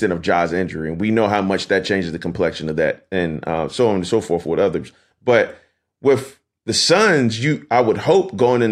of Ja's injury, and we know how much that changes the complexion of that, and uh, so on and so forth with others. But with the Suns, you I would hope going in